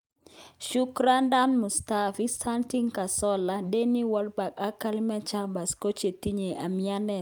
Shkrodan Mustafi, Santi Carzola, Denny Welback ak Calilum Chambers kochetinye umianet.